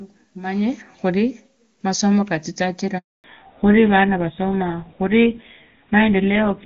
manye khuni masomo qazizajiraa khuri vana vasomaa khuri maendeleo